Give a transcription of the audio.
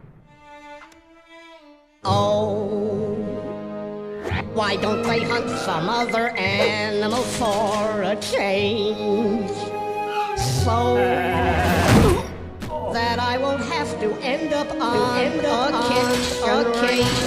Why don't they hunt some other animal for a change? So that I won't have to end up on a kitchen range.